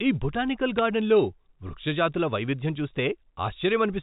ఈ బొటానికల్ గార్డెన్లో వృక్ష జాతుల వైవిధ్యం చూస్తే ఆశ్చర్యమనిపిస్తోంది!